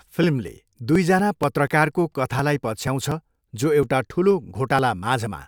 फिल्मले दुईजना पत्रकारको कथालाई पछ्याउँछ जो एउटा ठुलो घोटालामाझमा